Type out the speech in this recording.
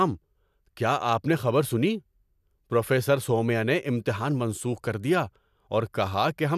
کیا آپ نے خبر سنی؟ پروفیسر سومیا نے امتحان منسوخ کر دیا اور کہا کہ ہم